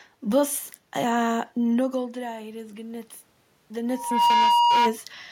וואס ע- א נאגל דרייער איז גענוצט- די נוצן פון עס איז